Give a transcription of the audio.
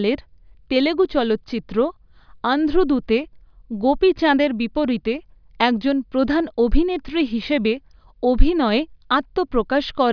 সালের, তেলুগু চলচ্চিত্র 'আন্ধ্রুদুতে', গোপীচাঁদের বিপরীতে একজন প্রধান অভিনেত্রী হিসাবে অভিনয়ে আত্মপ্রকাশ